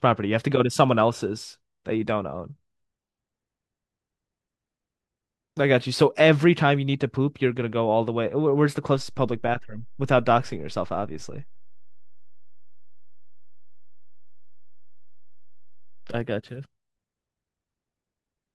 property. You have to go to someone else's that you don't own. I got you. So every time you need to poop, you're gonna go all the way. wh- Where's the closest public bathroom without doxing yourself, obviously. I got you.